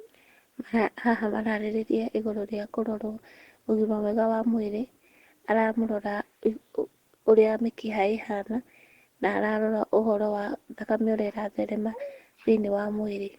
Ha haha mararĩrĩria igũrũ rĩa kũrorũo ũgima mwega wa mwĩrĩ. Aramũrora ũrĩa mĩkiha ĩhana na ararora ũhoro wa thakame ũrĩa ĩratherema thĩinĩ wa mwĩrĩ